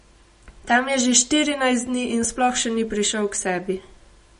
Tam je že štirinajst dni in sploh še ni prišel k sebi.